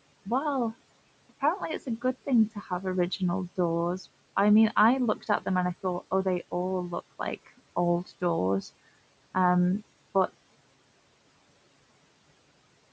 Well, apparently it's a good thing to have original doors. I mean, I looked at them and I thought, oh, they all look like old doors. Um, but the thing is, because the property was rented